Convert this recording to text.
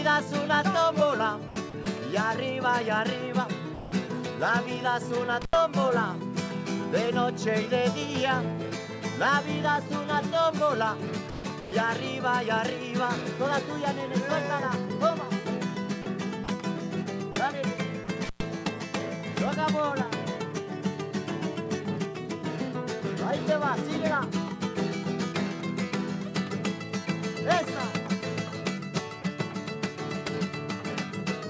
vida es una tómbola, y arriba y arriba. La vida es una tómbola, de noche y de día. La vida es una tómbola, y arriba y arriba. Toda tuya, nene, suéltala, toma. Dale, toca bola. Ahí te va, síguela. Esa.